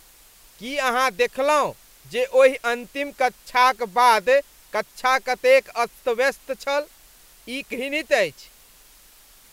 की अहाँ देखलहुँ जे ओहि अन्तिम कक्षाक बाद कक्षा कतेक अस्तव्यस्त छल? ई घृणित अछि।